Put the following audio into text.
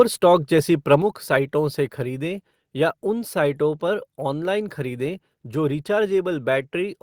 Overstock जैसी प्रमुख साइटों से खरीदें या उन साइटों पर ऑनलाइन खरीदें जो रिचार्जेबल बैटरी